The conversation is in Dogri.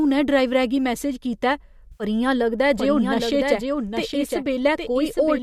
हुनै ड्राइवरै गी मैसेज कीता ऐ पर इ'यां लगदा ऐ जे ओह् नशे च ऐ ते इस बेल्लै कोई होर